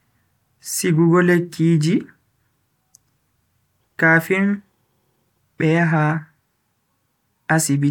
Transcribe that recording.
sigugo lekkiji kafin be yaha asibiti.